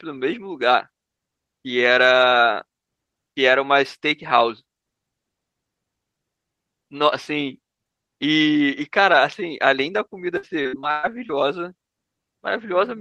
no mesmo lugar, que era, que era uma steakhouse. No, assim, e, e cara, assim, além da comida ser maravilhosa, maravilhosa